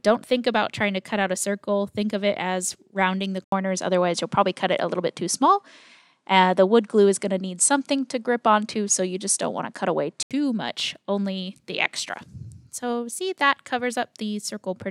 don't think about trying to cut out a circle. Think of it as rounding the corners. Otherwise, you'll probably cut it a little bit too small. Uh, the wood glue is going to need something to grip onto, so you just don't want to cut away too much, only the extra. So see, that covers up the circle pretty